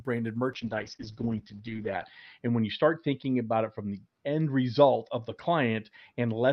branded merchandise is going to do that and when you start thinking about it from the end result of the client and less